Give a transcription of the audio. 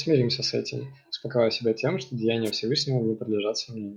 смиримся с этим, успокаивая себя тем, что деяния Всевышнего не подлежат сомнению.